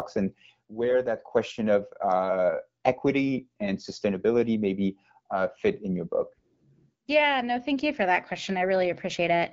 rocks and where that question of uh, equity and sustainability maybe fit in your book. Yeah, no, thank you for that question. I really appreciate it.